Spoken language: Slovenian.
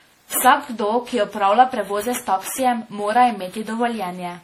Vsakdo, ki opravlja prevoze s taksijem, mora imeti dovoljenje.